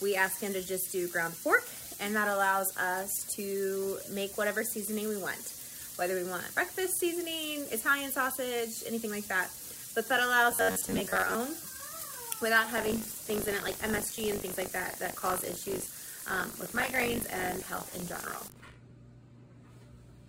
we ask him to just do ground pork and that allows us to make whatever seasoning we want. Whether we want breakfast seasoning, Italian sausage, anything like that. But that allows us to make our own without having things in it like MSG and things like that that cause issues um, with migraines and health in general.